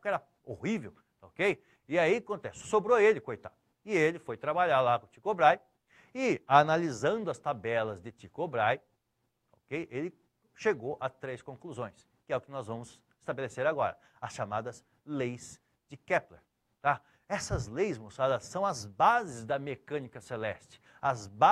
era horrível, ok? E aí acontece, sobrou ele, coitado. E ele foi trabalhar lá com o Tico Brahe, e analisando as tabelas de Tico Brahe, ele chegou a três conclusões, que é o que nós vamos estabelecer agora, as chamadas leis de Kepler. Tá? Essas leis, moçada, são as bases da mecânica celeste, as